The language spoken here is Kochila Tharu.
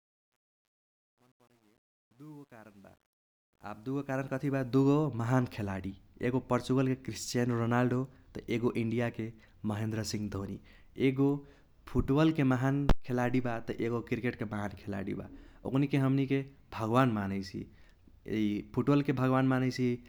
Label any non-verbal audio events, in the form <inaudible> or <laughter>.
मन परैता मन परैये दुगो कारण बा । आब दुगो कारण कथी बा दुगो माहान खेलाडी एगो पोरचुगलके क्रिस्टीयनों रोनाल्डो त एगो इंडियाके महेंद्र सिंह धोनी । एगो फूटबलके माहान <noise> खेलाडी बा त एगो क्रिकेटके माहान खेलाडी बा। ओकनीके हमनीके भगवान मानैसि <hesitation> है फूटबलके भगवान मानैसि